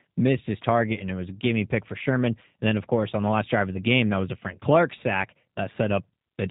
missed his target, and it was a gimme pick for Sherman. And then, of course, on the last drive of the game, that was a Frank Clark sack that set up the